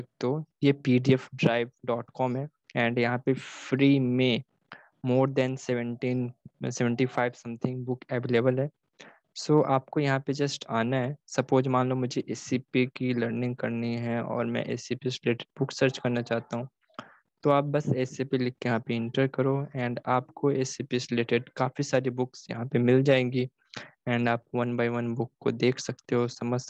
सकते हो ये P D F drive dot com है एंड यहाँ पे फ्री में more than seventeen seventy five something book available है सो so, आपको यहाँ पे जस्ट आना है सपोज मान लो मुझे एस की लर्निंग करनी है और मैं एस सी पी से रिलेटेड बुक सर्च करना चाहता हूँ तो आप बस एस लिख के यहाँ पे इंटर करो एंड आपको एस रिलेटेड काफ़ी सारी बुक्स यहाँ पे मिल जाएंगी एंड आप वन बाय वन बुक को देख सकते हो समझ